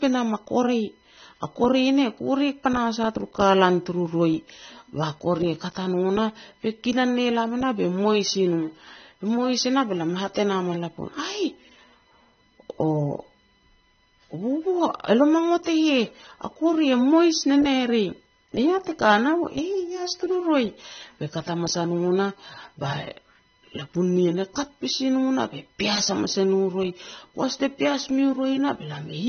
e nam a kori. A kori nah e kurek panahas a turu kalan turu roi. Ba kori e kat a no nah be kinan ne lam e nah be mois i no. Mois e nah be lam hat e nam a lapun, "Aih, u bubu elo ma ngot e heh, a kori e mois ne ne ri", "i yah te ka nau", "e heh i ias turu ro." Be kat hamas a no nah, ba lapun nien e kat pasi no be pias hamas e no roi. Te pias mui roi nah be lam e